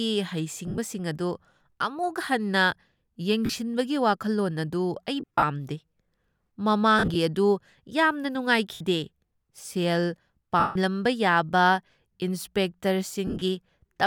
ꯍꯩꯁꯤꯡꯕꯁꯤꯡ ꯑꯗꯨ ꯑꯃꯨꯛ ꯍꯟꯅ ꯌꯦꯡꯁꯤꯟꯕꯒꯤ ꯋꯥꯈꯜꯂꯣꯟ ꯑꯗꯨ ꯑꯩ ꯄꯥꯝꯗꯦ꯫ ꯃꯃꯥꯡꯒꯤ ꯑꯗꯨ ꯌꯥꯝꯅ ꯅꯨꯡꯉꯥꯏꯈꯤꯗꯦ꯫ ꯁꯦꯜ ꯄꯥꯝꯂꯝꯕ ꯌꯥꯕ ꯏꯟꯁꯄꯦꯛꯇꯔꯁꯤꯡꯒꯤ